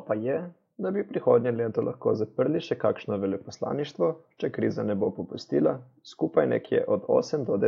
pa je, da bi prihodnje leto lahko zaprli še kakšno veleposlaništvo, če kriza ne bo popustila, skupaj nekje od osem do